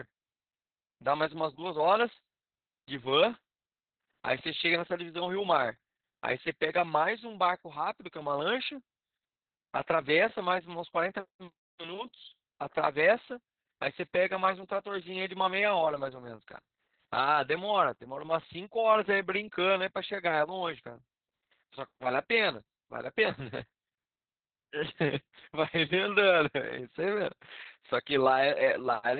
dá mais umas duas horas de van. Aí você chega nessa divisão rio-mar. Aí você pega mais um barco rápido, que é uma lancha. atravessa mais um, uns quarenta minutos, atravessa, aí você pega mais um tratorzinho aí de uma meia hora, mais ou menos, cara. Ah, demora, demora umas 5 horas aí brincando aí pra chegar, é longe, cara. Só que vale a pena, vale a pena. Vai emendando, é isso aí mesmo. Só que lá é, é- lá é